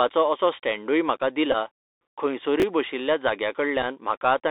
असो स्टँण्डूय म्हाका दिला खंयसरूय बशिल्ल्या जाग्या कडल्यान म्हाका आतां